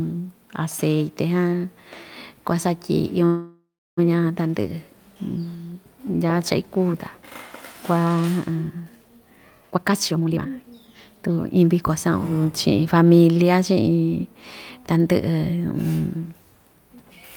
aceite jan kuasatyi'yon ña tandɨ'ɨ ndya cha‑ikuu ta kua kuakachi‑yo muli van tu iin viko sa'un chi'in familia chi'in tandɨ'ɨ